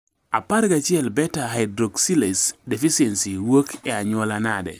11 beta hydroxylase deficiency wuok e anyuola nade